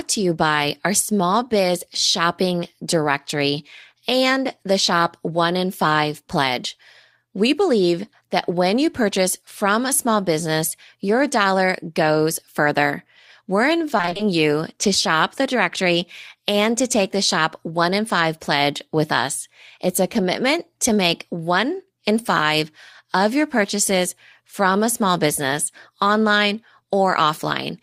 to you by our Small Biz Shopping Directory and the Shop 1 in 5 Pledge. We believe that when you purchase from a small business, your dollar goes further. We're inviting you to shop the directory and to take the Shop 1 in 5 Pledge with us. It's a commitment to make 1 in 5 of your purchases from a small business, online or offline.